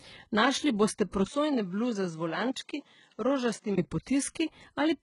Našli boste prosojne bluze z volančki, rožastimi potiski ali